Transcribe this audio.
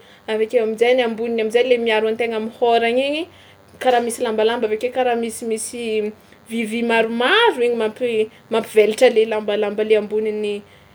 avy ake amin-jainy amboniny am'zay le miaro an-tegna am'hôragna igny karaha misy lambalamba avy ake karaha misimisy vivy maromaro mampi- mampivelatra le lambalamba le amboniny